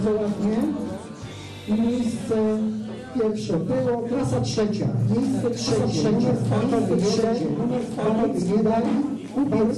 ładnie. I miejsce pierwsze było, klasa trzecia, miejsce trzecie, numer startowy 1, Barycki Dawid, kupiec